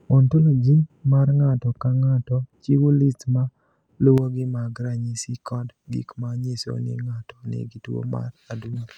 "Ontoloji mar ng’ato ka ng’ato chiwo list ma luwogi mag ranyisi kod gik ma nyiso ni ng’ato nigi tuwo mar adundo."